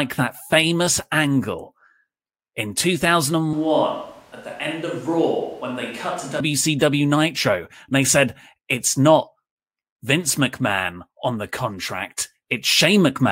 like that famous angle in 2001 at the end of Raw when they cut to WCW Nitro and they said, it's not Vince McMahon on the contract. It's Shane McMahon.